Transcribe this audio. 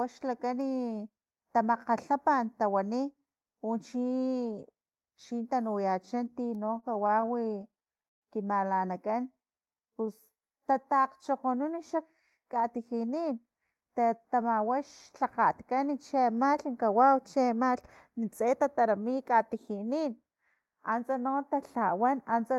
xlakan tamakgalhapan tawani unchi chin tanuyacha tino kawawi kimalanakan, pus tatakgchokgonun xa ka tijinin tatamawa xlhakgat kan cheamalh kawau cheamalh nintse tatarami katijinin antsa no tatlawan antsa